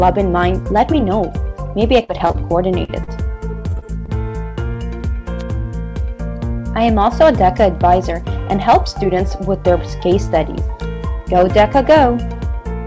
in mind, let me know. Maybe I could help coordinate it. I am also a DECA advisor and help students with their case studies. Go DECA go!